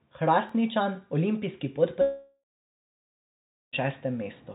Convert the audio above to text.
Hrastničan, olimpijski podprvak, šestem mestu.